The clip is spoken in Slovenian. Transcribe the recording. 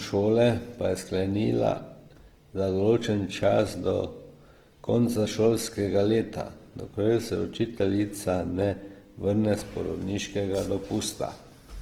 šole pa je sklenila za določen čas do konca šolskega leta, dokler se učiteljica ne vrne s porodniškega dopusta.